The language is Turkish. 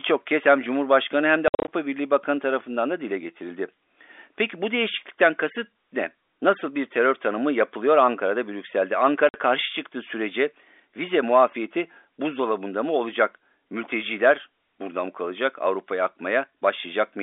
birçok kez hem Cumhurbaşkanı hem de Avrupa Birliği Bakanı tarafından da dile getirildi. Peki bu değişiklikten kasıt ne? Nasıl bir terör tanımı yapılıyor Ankara'da, Brüksel'de? Ankara karşı çıktığı sürece vize muafiyeti buzdolabında mı olacak? Mülteciler burada mı kalacak? Avrupa'ya akmaya başlayacak mı